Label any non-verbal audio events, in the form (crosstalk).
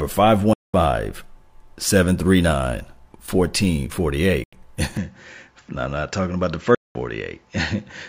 515 739 1448. (laughs) I'm not talking about the first 48. (laughs)